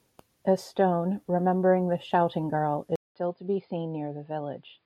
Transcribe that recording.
A stone, remembering the Shouting Girl, is still to be seen near the village.